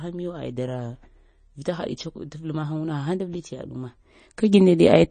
haŋ miyo aya dara vita hay stakol ha haŋ da vutu ma kagi nɗoɗe